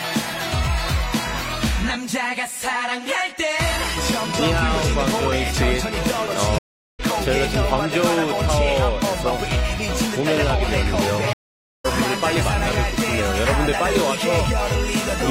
남자가 사랑할 때 니하우 광조이집 어, 저희가 지금 광저우 타워에서 공연을 하게 되었는데요 어서 여러분들 빨리 만나뵙고 싶네요 여러분들 빨리 와서